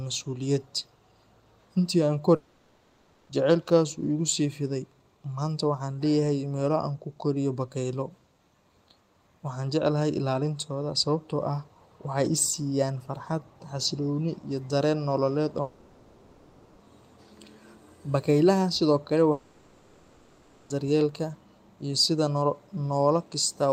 masuuliyad. Intii aan jacaylkaas wuu igu sii fiday, maanta waxaan leeyahay meelo aan ku koriyo bakaylo. Waxaan jeclahay ilaalintooda sababtoo ah waxay i siiyaan farxad, xasillooni iyo dareen nololeed Bakaylaha sidoo kale daryeelka iyo sida nolol kasta